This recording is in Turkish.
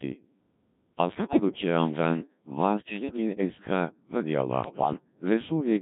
Ashab-ı kiramdan Vasile bin Eska radıyallahu an Resul